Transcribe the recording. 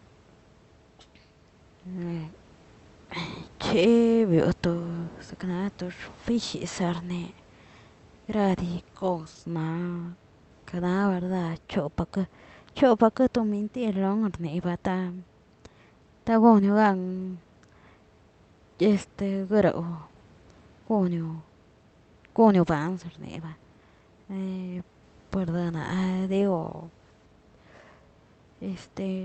ke bioto sekna to rfishi sarnee, gradi kosma karnamaa chopake- chopake to mentiron rmeibatar, ta wone gan este degurow, gono- gono banz xneba, por donaeo este